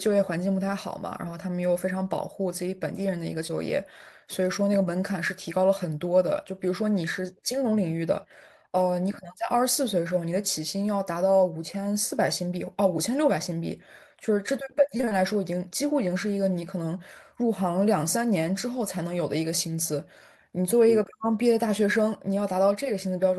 就业环境不太好嘛，然后他们又非常保护自己本地人的一个就业，所以说那个门槛是提高了很多的。就比如说你是金融领域的，呃，你可能在二十四岁的时候，你的起薪要达到五千四百新币，哦，五千六百新币，就是这对本地人来说已经几乎已经是一个你可能入行两三年之后才能有的一个薪资。你作为一个嗯刚刚毕业的大学生，你要达到这个薪资标